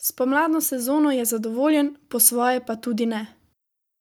S pomladno sezono je zadovoljen, po svoje pa tudi ne.